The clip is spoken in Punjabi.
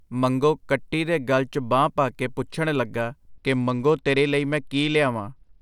ਮੰਗੋ ਕੱਟੀ ਦੇ ਗਲ 'ਚ ਬਾਂਹ ਪਾ ਕੇ ਪੁੱਛਣ ਲੱਗਾ ਕਿ ਮੰਗੋ ਤੇਰੇ ਲਈ ਮੈਂ ਕੀ ਲਿਆਵਾਂ.